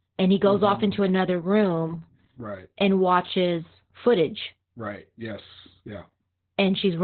And he goes mm-hmm. off into another room. Right. And watches footage. Right. Yes. Yeah. And she's